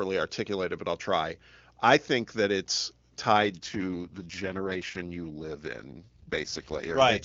articulate it, but I'll try. I think that it's tied to the generation you live in, basically, or right. that